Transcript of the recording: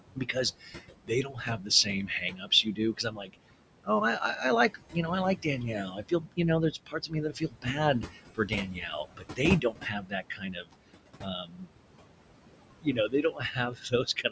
because they don't have the same hangups you do. Because I'm like, oh, I, I like, you know, I like Danielle. I feel, you know, there's parts of me that feel bad for Danielle, but they don't have that kind of, um, you know, they don't have those kind